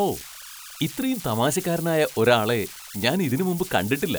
! ഇത്രയും തമാശക്കാരനായ ഒരാളെ ഞാൻ ഇതിന് മുമ്പ് കണ്ടിട്ടില്ല!